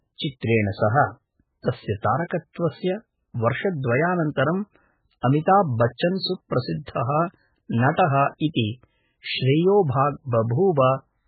चित्रेण सह तस्य तारकत्वस्य वर्षद्वयानन्तरम् अमिताभ् बच्चन् सुप्रसिद्धः नटः इति श्रेयोभाक् बभूव